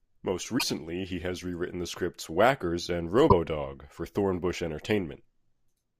Most recently he has rewritten the scripts "Whackers" and "Robodog" for Thornbush Entertainment.